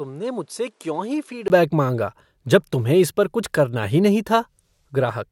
तुमने मुझसे क्यों ही फ़ीडबैक माँगा जब तुम्हें इस पर कुछ करना ही नहीं था? ग्राहक